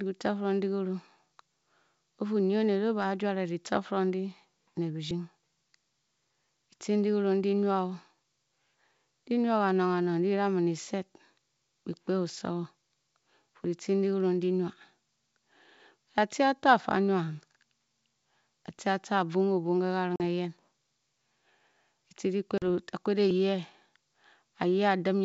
ofuu oned o-o- bu juare ne birding, ditci ndi di ruun di-nwa o, di-nwa kanong kanong ndi bi da man e-sed bi kpe osowo, fuu ditce ndi jinuun di nwa, atce ato a-fi a-nwa atce ato, abung o-bung ke karing eyen, kitce kikped o, a-kped e-yee, a-yee a-dim